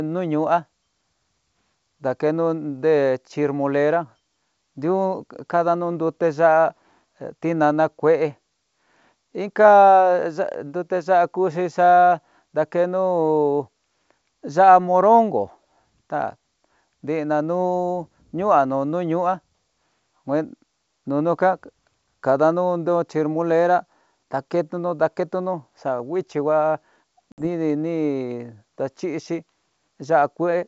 ñonuá, dakeno nre xhilmolera diú kandanro nrute ya'á tinana kue inka nrute ya'á kuxhi xa'á, dakeno ya'á morongo, ká dinanu nduano nru ñoo kua nunuka adanro chelmolera, daketono daketono xanguixhi ngua ndini ndaxhixi, ya'á kue